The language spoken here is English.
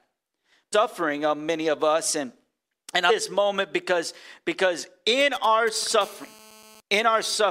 suffering, uh, many of us, and and I this moment because because in our suffering, in our